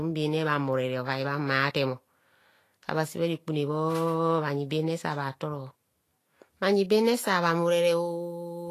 bere bha murere ovai ahumo bha temo sabha se bha rekpune bhoro bhanyi bere sabha toro bhanyi bere sa bha murere oooo